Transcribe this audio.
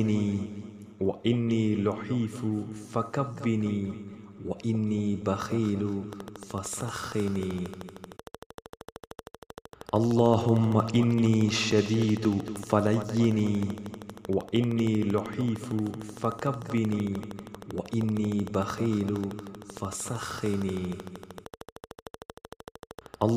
وإني لحيف فكبني وإني بخيل فسخني اللهم إني شديد فليني وإني لحيف فكبني وإني بخيل فسخني